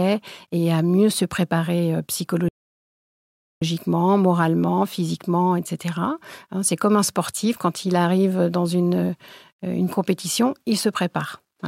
et à mieux se préparer euh, psychologiquement, moralement, physiquement, etc. Hein, c'est comme un sportif, quand il arrive dans une, euh, une compétition, il se prépare.